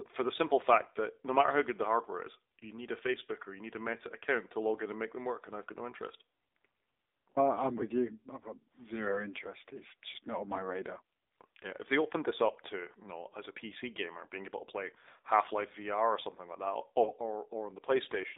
for the simple fact that no matter how good the hardware is, you need a Facebook or you need a Meta account to log in and make them work, and I've got no interest. Well, I'm with you. I've got zero interest. It's just not on my radar. Yeah, if they opened this up to, you know, as a PC gamer, being able to play Half Life VR or something like that, or, or, or on the PlayStation,